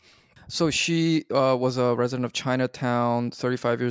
So she uh, was a resident of Chinatown, 35 years